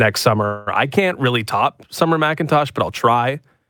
next summer. I can't really top Summer McIntosh, but I'll try